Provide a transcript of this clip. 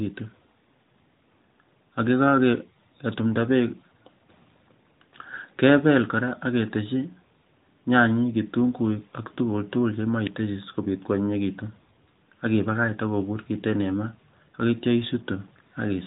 ak yekaketumnda beek kebel kora aketeshi nyanyik, kitunguik ak tukuk tugul chemoiteshi sikopit kwonyinyekitu akipakach itokobur kiten en ma akitia isutu